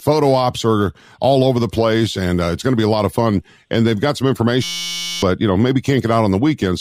photo ops are all over the place and uh, it's going to be a lot of fun. And they've got some information that, you know, maybe can't get out on the weekend.